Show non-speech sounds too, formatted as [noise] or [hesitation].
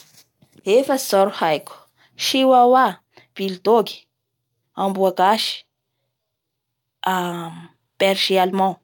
Efatsy zao ny haiko: chiwawa, buldogue, amboa gasy, [hesitation] beger almand.